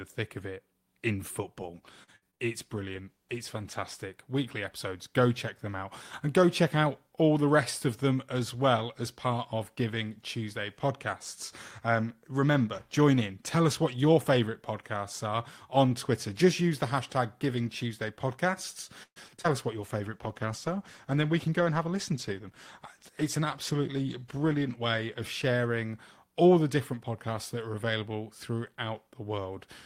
thick of it in football. It's brilliant. It's fantastic. Weekly episodes. Go check them out. And go check out all the rest of them as well as part of Giving Tuesday podcasts. Um, remember, join in. Tell us what your favourite podcasts are on Twitter. Just use the hashtag Giving Tuesday podcasts. Tell us what your favourite podcasts are, and then we can go and have a listen to them. It's an absolutely brilliant way of sharing all the different podcasts that are available throughout the world.